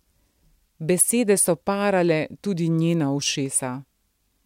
Besede so parale tudi njena ušesa.